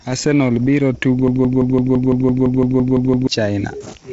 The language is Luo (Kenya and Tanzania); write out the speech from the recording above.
Arsenal biro tugo China.